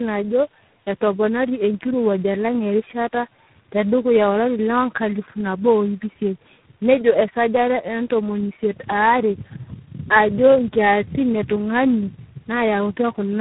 ajo entoponari enkirowuaj alang erishata tedukuya olari lenkalifu nabo oo iip isiet nejo esajata e ntomoni isiet oaare ajo nkiasin e tungani naayautua kuna